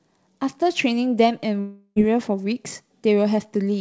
after training them in area for weeks they will have to